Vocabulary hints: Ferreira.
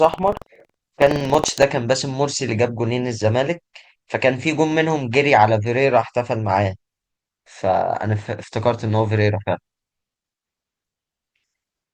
أحمر كان الماتش ده كان باسم مرسي اللي جاب جولين الزمالك فكان في جون منهم جري على فيريرا احتفل معاه فأنا ف- افتكرت إن هو فيريرا